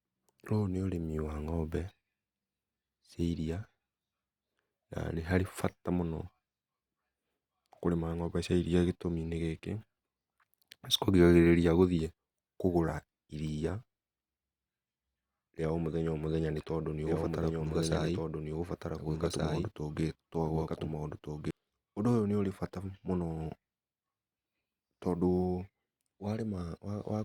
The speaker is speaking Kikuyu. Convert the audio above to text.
Ũyũ nĩ ũrĩmi wa ng'ombe cia iria, na nĩ harĩ bata mũno kũrĩma ng'ombe cia iria gĩtũmi nĩ gĩkĩ, nĩ cikũgiragĩrĩria gũthiĩ kũgũra iria rĩa o mũthenya nĩ tondũ nĩũgũbatara kũruga cai, na gwĩka tũmaũndũ tũngĩ twa gwaku. Ũndũ ũyũ nĩũrĩ bata mũno tondũ warĩma